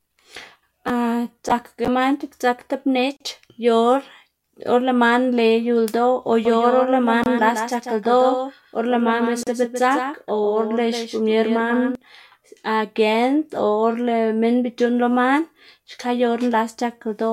dzakaga man x̱iꞌk nak tib mnech yu or or lëꞌ man nle yu ldoꞌ o yu or or lëꞌ man nlas c̲h̲ak ldoꞌ, or lëꞌ man biꞌltsa bedzak, o or lëꞌ xkomier man a giend o or lëꞌ minn bec̲h̲uꞌnn lo man, xka yu or nlas c̲h̲ak ldoꞌ